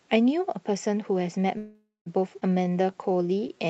I knew a person who has met both Amanda Koe Lee